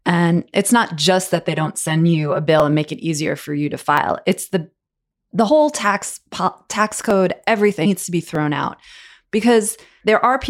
And it's not just that they don't send you a bill and make it easier for you to file. It's the the whole tax tax code, everything needs to be thrown out because there are